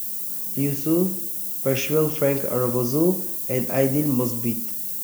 Liu Si Percival Frank Aroozoo and Aidli Mosbit